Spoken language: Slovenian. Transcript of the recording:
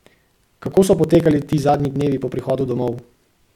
Kako so potekali ti zadnji dnevi po prihodu domov?